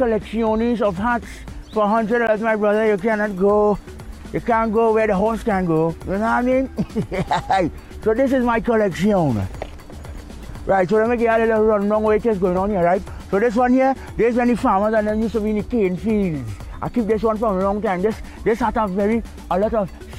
collection of hats for $100, my brother. You cannot go, you can't go where the horse can go. You know what I mean? so this is my collection. Right, so let me get a little rundown what is going on here, right? So this one here, there's many farmers and then used to be in the cane fields. I keep this one for a long time. This this had a very a lot of